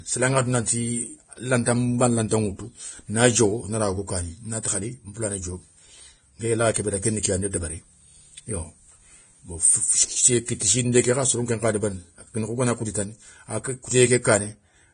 séla nga tou nanti lanta nbané lanta ŋoutou na diowo na daga ko kani. Nati khali npoulané diogui, nké laga kébé da nda débéri yo kitti sitindé ké kha soroŋa kenkha débérini ina fota koutou tani koutouyé ké kané